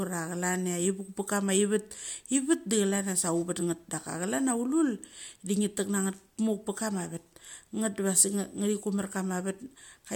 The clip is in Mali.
ura kalan chia ivuk pe chama ivath, ivath, ivath de kalan chia sha upet nget. Daklan chia ulul de nge tethna nget mouk pe veth chama vath nget ngri chumar chama vath. Chai